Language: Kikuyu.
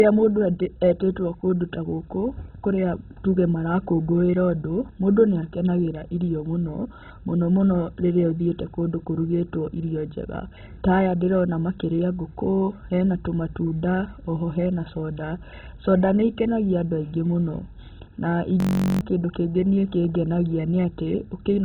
mũndũ etĩtwo kũndũ ta gũkũ, kũrĩa tuge marakũngũĩra ũndũ, mũndũ nĩ akenagĩrĩra irio mũno, mũno mũno rĩrĩa ũthiĩte kũndũ kũrugĩtwo irio njega. Ta aya ndĩrona makĩria ngũkũ, hena tũmatunda oho hena coda. Coda nĩ ikenagia andũ aingĩ mũno. Na kĩndũ kĩngĩ niĩ kĩngenagia nĩ atĩ, ũkĩinũka